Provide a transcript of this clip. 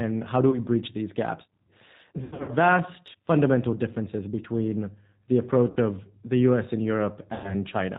and how do bridge these gaps. There are vast fundamental differences between the approach of the US and Europe and China.